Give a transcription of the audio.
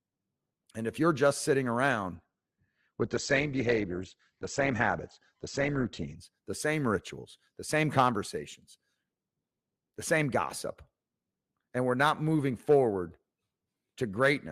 And if you're just sitting around with the same behaviors, the same habits, the same routines, the same rituals, the same conversations, the same gossip, and we're not moving forward to greatness,